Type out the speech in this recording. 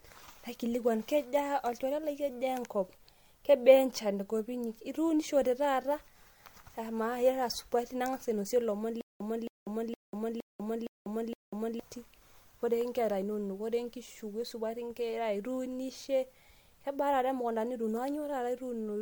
naikilikwan kejaa olchore lai enkop? Kebaa enchan tenkop inyi? Ituunishote taata? Amaa irara supati? Nang'asa ainosie lomon supati? Koree nkera inonok? Koree nkishu? Kesupati nkera? Ituunishe? Kebaa taata emukunda nituuno? Kanyioo taata ituuno?